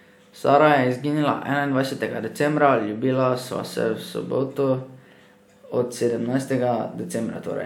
Sara je izginila enaindvajsetega decembra, ljubila sva se v soboto, od sedemnajstega decembra torej.